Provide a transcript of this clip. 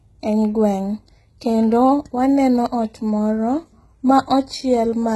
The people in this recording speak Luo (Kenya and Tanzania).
en gweng'. Kendo waneno ot moro, ma ochiel